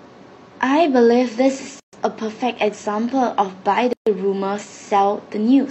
I believe this is A perfect example of buy the rumour sell the news